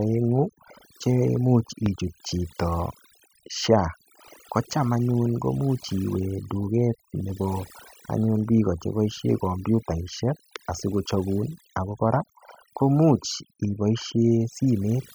oeng'u cheimuuch ichutu chito SHA kocham anyun ko muuch iwe duket nebo anyun biko cheboishe komputaishek asikochobun ako kora ko muuch iboishe simet